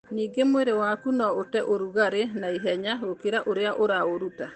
Ningĩ mwĩrĩ waku no ũte ũrugarĩ na ihenya gũkĩra ũrĩa ũraũruta.